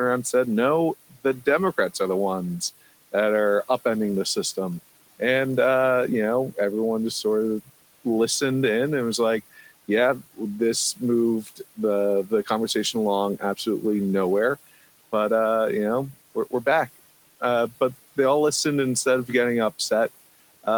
around and said, no, the Democrats are the ones that are upending the system. And, uh, you know, everyone just sort of listened in and was like, yeah, this moved the the conversation along absolutely nowhere. But uh, you know, we're we're back. Uh, but they all listened instead of getting upset.